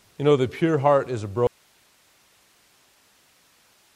You know, the pure heart is a broken